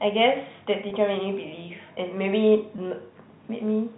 I guess that teacher made me believe and maybe no made me